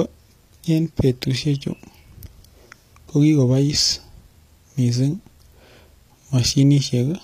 en betushechu ko kikobois mising' mashinishek